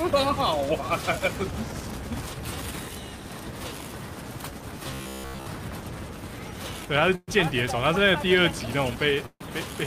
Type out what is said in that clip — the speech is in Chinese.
这么好玩？对，它是间谍虫，它是第二集那种被被